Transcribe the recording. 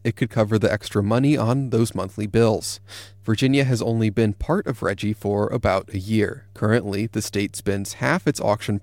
it could cover the extra money on those monthly bills. Virginia has only been part of RGGI for about a year. Currently, the state spends half its auction